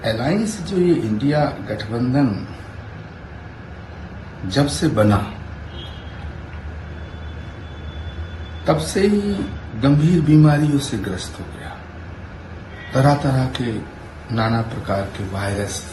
alliance जो ये India गठबंधन जब से बना तब से ही गंभीर बीमारियों से ग्रस्त हो गया तरह तरह के नाना प्रकार के वायरस